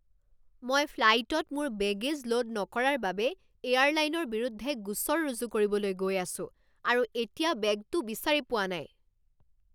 মই ফ্লাইটত মোৰ বেগে'জ লোড নকৰাৰ বাবে এয়াৰলাইনৰ বিৰুদ্ধে গোচৰ ৰুজু কৰিবলৈ গৈ আছোঁ আৰু এতিয়া বেগটো বিচাৰি পোৱা নাই।